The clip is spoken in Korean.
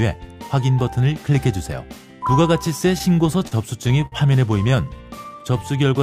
후에 확인 버튼을 클릭해 주세요. 부가가치세 신고서 접수증이 화면에 보이면 접수 결과